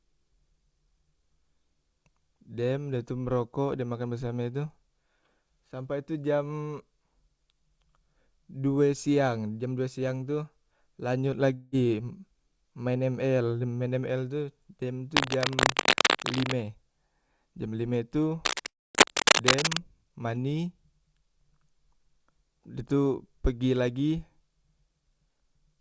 dem de tu merokok dem makan besame tu sampai tu jam, due siang, jam due siang tu lanjot lagi maen ml, dem main ml tu dem jam lime, jam lime tu dem mani, da tu pegi lagi